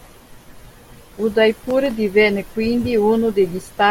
Udaipur divenne quindi uno degli Stati